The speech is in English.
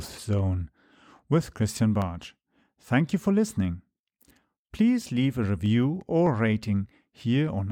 Zone with Christian Bartsch. Thank you for listening. Please leave a review or rating here on